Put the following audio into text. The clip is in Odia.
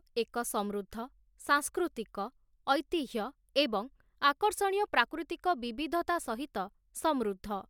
ଏକ ସମୃଦ୍ଧ, ସାଂସ୍କୃତିକ, ଐତିହ୍ୟ ଏବଂ ଆକର୍ଷଣୀୟ ପ୍ରାକୃତିକ ବିବିଧତା ସହିତ ସମୃଦ୍ଧ ।